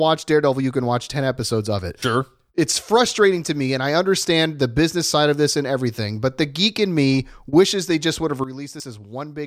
watch Daredevil, you can watch 10 episodes of it. Sure. It's frustrating to me, and I understand the business side of this and everything, but the geek in me wishes they just would have released this as one big